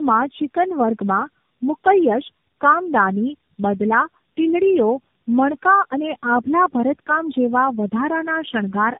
chicken વર્કમાં મુકૈય્યશ, કામદાની, બદલા, ટીલડીઓ, મણકા અને આભલાં ભરત કામ જેવા વધારાના શણગાર